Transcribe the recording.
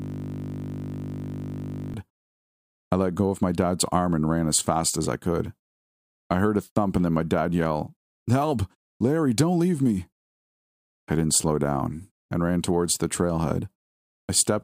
red. I let go of my dad's arm and ran as fast as I could. I heard a thump and then my dad yell, Help! Larry, don't leave me. I didn't slow down and ran towards the trailhead. I stepped